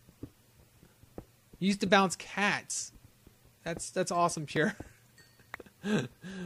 You used to bounce cats. That's that's awesome, pure.